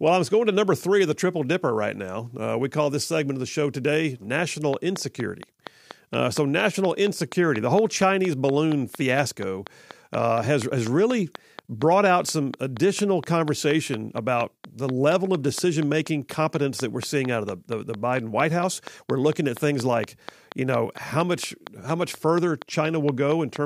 Well, I was going to number three of the Triple Dipper right now. Uh, we call this segment of the show today National Insecurity. Uh, so, national insecurity, the whole Chinese balloon fiasco uh, has, has really brought out some additional conversation about the level of decision making competence that we're seeing out of the, the, the, Biden White House. We're looking at things like, you know, how much how much further China will go in terms